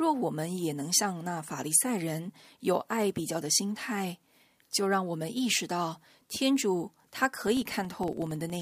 若我们也能像那法利赛人有爱比较的心态，就让我们意识到，天主他可以看透我们的内